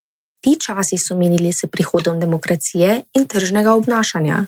Ti časi so minili s prihodom demokracije in tržnega obnašanja.